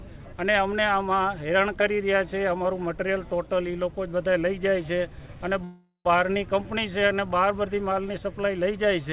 અને અમને આમાં હેરાન કરી રહ્યા છે અમારું મટીરિયલ ટોટલ એ લોકો જ બધા લઈ જાય છે અને બહારની કંપની છે અને બહાર બધી માલની સપ્લાય લઈ જાય